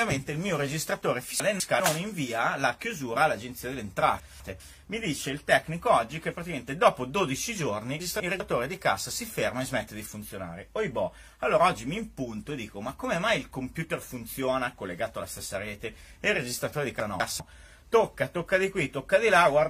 praticamente il mio registratore fiscale non invia la chiusura all'Agenzia delle Entrate. Mi dice il tecnico oggi che praticamente dopo 12 giorni il registratore di cassa si ferma e smette di funzionare. Oibò. Allora oggi mi impunto e dico ma come mai il computer funziona collegato alla stessa rete e il registratore di cassa no? tocca, tocca di qui, tocca di là,